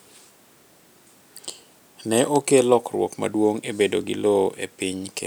ne okelo lokruok maduong' e bedo gi lowo e piny